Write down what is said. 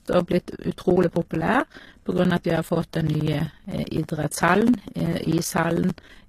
og blitt utrolig populær, på grunn av at vi har fått den nye idrettshallen, ishallen,